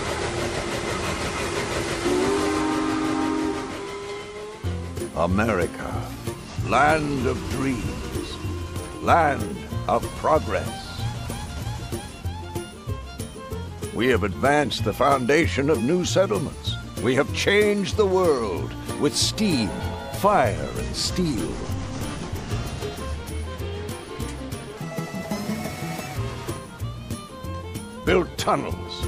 America, land of dreams, land of progress. We have advanced the foundation of new settlements. We have changed the world with steam, fire, and steel. built tunnels